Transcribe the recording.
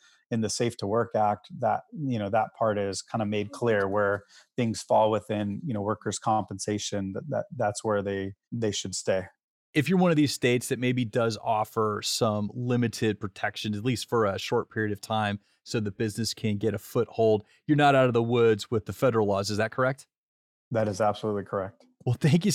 in the Safe to Work Act, that you know that part is kind of made mm-hmm. clear where things fall within you know workers' compensation. That, that that's where they they should stay if you're one of these states that maybe does offer some limited protection, at least for a short period of time, so the business can get a foothold, you're not out of the woods with the federal laws. Is that correct? That is absolutely correct. Well, thank you